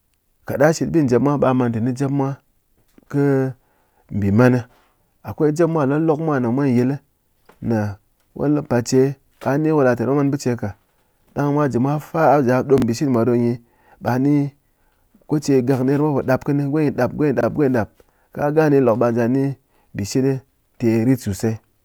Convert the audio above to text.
kaɗang ghá shit bi jip mwa be ghá man nténɨ jip mwa kɨ nbɨman, akwai jep mwa loklok mwa ne mwa yil ne mwa ne par che be ghá ni be ko latenɨ mwa man biche ka, dang mwa ji mwa fa a dom nbɨshit mwa ɗo nyi ɓani goche gak ner mwa po ɗap kɨni, gonyi ɗap, gonyi ɗap, gonyi ɗap, ko ghá gane be lok ba da ni mbɨshit te rit sosei,